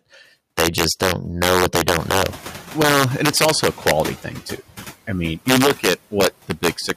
they just don't know what they don't know well and it's also a quality thing too I mean, you look at what the big six,